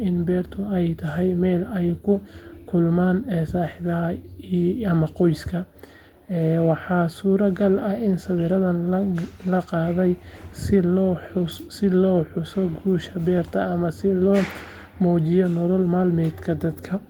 in beertu ay tahay meel ay ku kulmaan saaxiibo ama qoys. Waxaa suuragal ah in sawirkan loo qaaday si loo xuso guusha beerta ama si loo muujiyo nolol maalmeedka